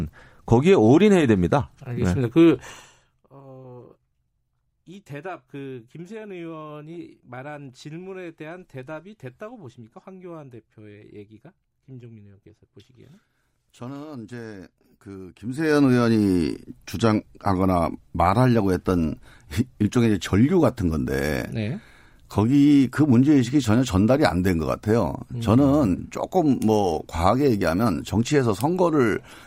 거기에 올인해야 됩니다. 알겠습니다. 네. 그, 어, 이 대답, 그, 김세현 의원이 말한 질문에 대한 대답이 됐다고 보십니까? 황교안 대표의 얘기가? 김종민 의원께서 보시기에는? 저는 이제 그 김세현 의원이 주장하거나 말하려고 했던 일종의 이제 전류 같은 건데 네. 거기 그 문제의식이 전혀 전달이 안 된 것 같아요. 저는 조금 뭐 과하게 얘기하면 정치에서 선거를